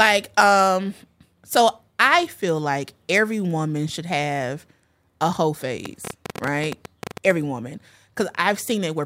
like um so I feel like every woman should have a hoe phase, right? Every woman. Because I've seen it where